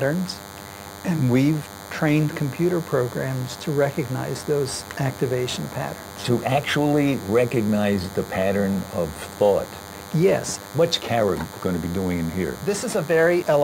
patterns, and we've trained computer programs to recognize those activation patterns. To actually recognize the pattern of thought. Yes. What's Kara going to be doing in here? This is a very